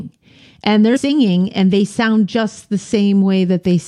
and they're singing and they sound just the same way that they